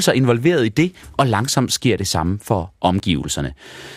involveret i det, og langsomt sker det samme for omgivelserne.